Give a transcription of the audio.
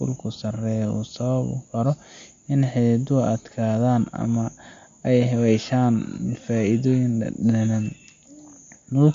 sareyo usababi karo inay xididuhu adkadan ama aay haweshan faidoyin dadanan muqa